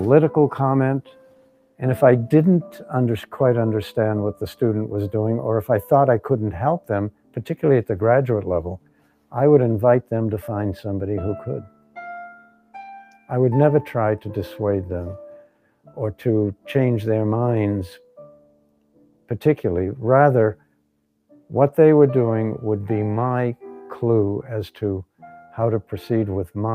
political comment. And if I didn't under quite understand what the student was doing, or if I thought I couldn't help them, particularly at the graduate level, I would invite them to find somebody who could. I would never try to dissuade them or to change their minds particularly. Rather, what they were doing would be my clue as to how to proceed with